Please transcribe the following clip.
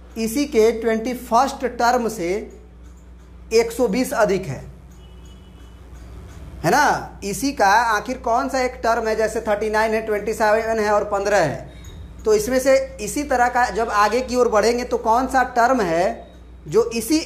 इसी के twenty first term से 120 अधिक है है ना इसी का आखिर कौन सा एक टर्म है जैसे 39 है 27 है और 15 है तो इसमें से इसी तरह का जब आगे की ओर बढ़ेंगे तो कौन सा टर्म है जो इसी